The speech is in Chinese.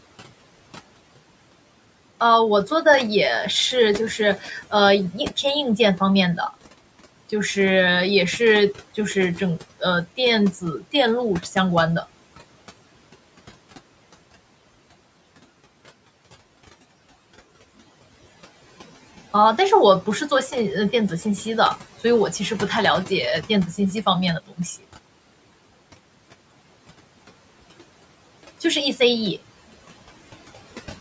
呃，我做的也是，就是呃硬偏硬件方面的，就是也是就是整呃电子电路相关的。啊，但是我不是做信呃电子信息的，所以我其实不太了解电子信息方面的东西，就是 ECE，